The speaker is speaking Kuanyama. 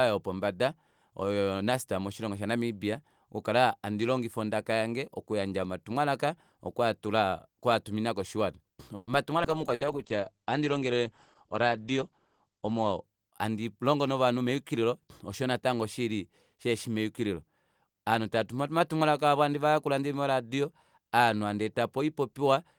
yopombada yo nust moshilongo sha namibia okukala handi longifa ondaka yange okuyandja omatumwalaka okwaatumina koshiwana omatumwalaka moukwatya ou kutya ohandilongele oradio omo handilongo novanhu meyukililo oshoyo natango shili shihefi meyukililo ovanhu tava tumu omatumwalaka avo haivayakula ndili mo radio ovhu handee tapo oipopiwa